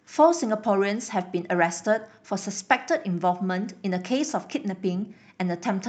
four Singaporeans have been arrested for suspected involvement in a case of kidnapping and attempted